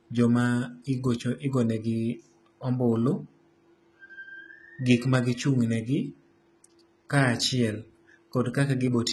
joma igocho, igonegi ombulu, gik ma gichung'negi kaachiel kod kaka gibiro